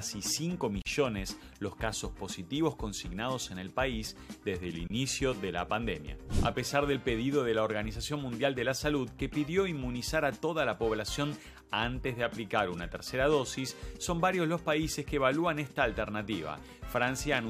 casi 5 millones los casos positivos consignados en el país desde el inicio de la pandemia. A pesar del pedido de la Organización Mundial de la Salud, que pidió inmunizar a toda la población antes de aplicar una tercera dosis, son varios los países que evalúan esta alternativa. Francia